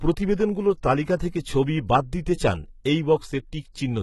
প্রতিবেদনগুলোর তালিকা থেকে ছবি বাদ দিতে চান, এই বক্সে টিক চিহ্ন